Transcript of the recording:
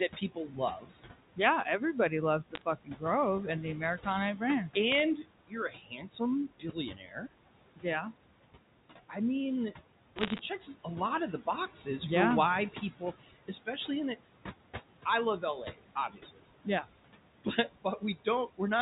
that people love yeah, everybody loves the fucking Grove and the Americana brand. And you're a handsome billionaire. Yeah. I mean, like it checks a lot of the boxes for yeah. why people, especially in it. I love LA, obviously. Yeah. But but we don't we're not